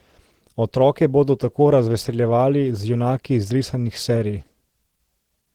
Otroke bodo tako razveseljevali z junaki iz risanih serij.